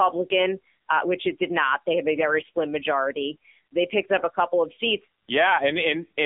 Republican, uh, which it did not. They have a very slim majority. They picked up a couple of seats. Yeah. And in, in